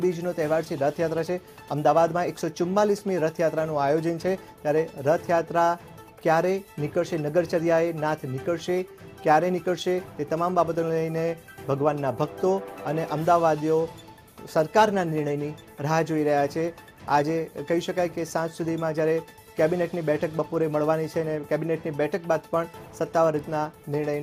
બીજનો તહેવાર છે રથયાત્રા છે અમદાવાદમાં એકસો ચુમ્માલીસમી રથયાત્રાનું આયોજન છે ત્યારે રથયાત્રા ક્યારે નીકળશે નગરચર્યાએ નાથ નીકળશે ક્યારે નીકળશે તે તમામ બાબતોને લઈને ભગવાનના ભક્તો અને અમદાવાદીઓ સરકારના નિર્ણયની રાહ જોઈ રહ્યા છે આજે કહી શકાય કે સાંજ સુધીમાં જ્યારે કેબિનેટની બેઠક બપોરે મળવાની છે અને કેબિનેટની બેઠક બાદ પણ સત્તાવાર રીતના નિર્ણયની